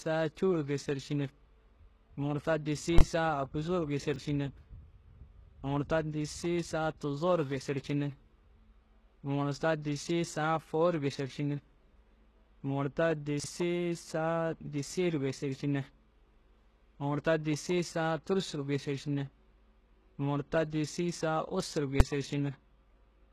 saa cûu ru gêsercinne, murta disii saa aguzuu ru gêsercinne, murta disii saa tuzoo ru gêsercinne, murta disii saa fôu ru gêsercinne, murta disii saa disii ru gêsercinne, murta disii saa tûrusu ru gêsercinne, murta disii saa ussu ru gêsercinne,